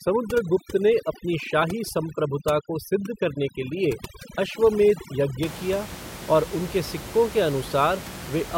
समुद्रगुप्त ने अपनी शाही संप्रभुता को सिद्ध करने के लिए अश्वमेध यज्ञ किया और उनके सिक्कों के अनुसार वे